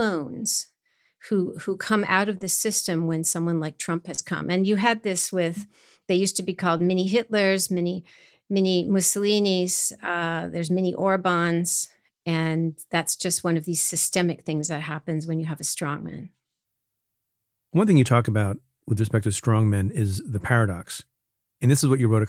clones who who come out of the system when someone like Trump has come. And you had this with they used to be called mini Hitlers, mini mini Mussolinis. Uh, there's mini Orbans, and that's just one of these systemic things that happens when you have a strongman. One thing you talk about with respect to strongmen is the paradox, and this is what you wrote a